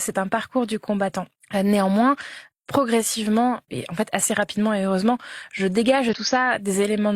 c'est un parcours du combattant. Néanmoins, progressivement et en fait assez rapidement et heureusement, je dégage tout ça des éléments